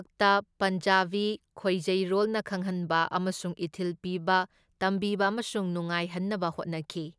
ꯄꯟꯖꯥꯕꯤ ꯈꯣꯏꯖꯩꯔꯣꯜꯅ ꯈꯪꯍꯟꯕ ꯑꯃꯁꯨꯡ ꯏꯊꯤꯜ ꯄꯤꯕ, ꯇꯝꯕꯤꯕ ꯑꯃꯁꯨꯡ ꯅꯨꯡꯉꯥꯏꯍꯟꯅꯕ ꯍꯣꯠꯅꯈꯤ꯫